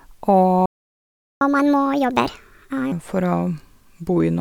Og man må jobber for å bo i